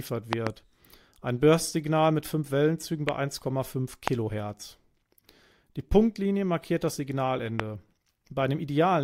geliefert wird. Ein Burst-Signal mit fünf Wellenzügen bei 1,5 kHz. Die Punktlinie markiert das Signalende. Bei einem idealen